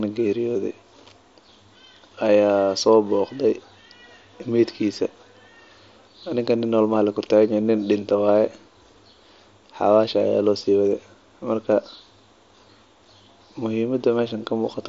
haaye needkiisa ninka nin dinta waye muhimada waxa